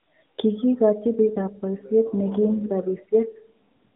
Kikikoochi biikaab boisyeet nekiim rabisyeek